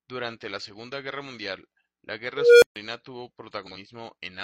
Durante la Segunda Guerra Mundial, la guerra submarina tuvo protagonismo en